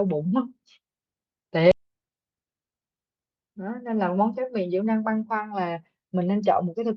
bụng á thiệt đó, nên là món tráng miệng chị cũng đang băn khoăn là mình nên chọn một cái thực